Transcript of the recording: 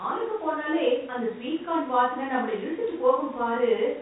மாலுக்கு போனாலே அந்த ஸ்வீட் கார்ன் வாசனை நம்மள இழுத்துட்டு போகும் பாரு.